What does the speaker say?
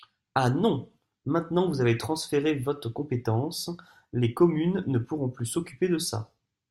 Ah non, maintenant vous avez transféré vote compétence, les communes ne pourront plus s’occuper de ça.